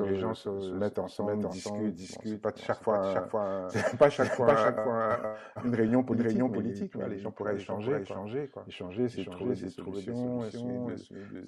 les gens se, se se mettent ensemble, discutent. Bon, c'est pas chaque fois, un- c'est pas chaque fois un- une réunion politique, mais les, tu vois, les gens pourraient échanger, quoi. Échanger, essayer de trouver des solutions, essayer de